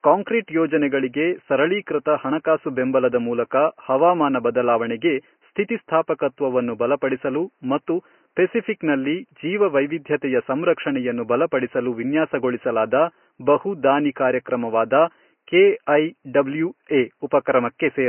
concrete ಯೋಜನೆಗಳಿಗೆ ಸರಳೀಕೃತ ಹಣಕಾಸು ಬೆಂಬಲದ ಮೂಲಕ ಹವಾಮಾನ ಬದಲಾವಣೆಗೆ ಸ್ಥಿತಿಸ್ಥಾಪಕತ್ವವನ್ನು ಬಲಪಡಿಸಲು ಮತ್ತು ಪೆಸಿಫಿಕ್ ನಲ್ಲಿ ಜೀವವೈವಿಧ್ಯತೆಯ ಸಂರಕ್ಷಣೆಯನ್ನು ಬಲಪಡಿಸಲು ವಿನ್ಯಾಸಗೊಳಿಸಲಾದ ಬಹು ದಾನಿ ಕಾರ್ಯಕ್ರಮವಾದ ಕೆಐಡಬ್ಲ್ಯೂಎ ಉಪಕ್ರಮಕ್ಕೆ